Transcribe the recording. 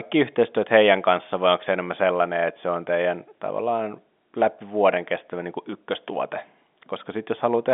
yhteistyöt heidän kanssa, vai onko se enemmän sellainen, että se on teidän tavallaan läpi vuoden kestävä niin ykköstuote? Koska sitten jos haluaa tehdä